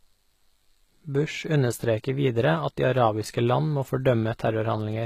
Bush understreker videre at de arabiske land må fordømme terrorhandlinger.